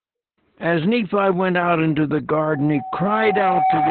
As Nephi went out into the garden, he cried out to the